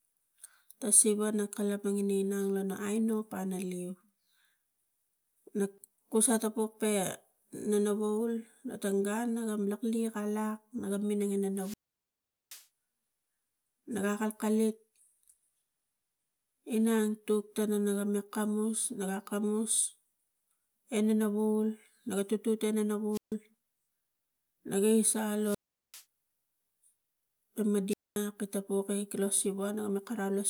ta siva e kalapang i inang mana aino panaleu na kus ata puk te nonovaul matang gun naga lak liak alak minang e na ka akalkalit inang tuk me ina akamus akamus e nonovaul naga tutut e nonovaul nagi esa kam madina kata puke lo siva na karau e lo